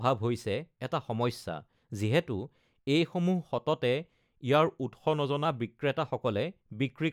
অভাৱ হৈছে এটা সমস্যা, যিহেতু এইসমূহ সততে ইয়াৰ উৎস নজনা বিক্ৰেতাসকলে বিক্ৰী